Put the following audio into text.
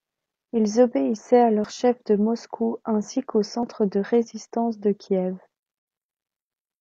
Ils obéissaient à leurs chefs de Moscou ainsi qu'au centre de résistance de Kiev.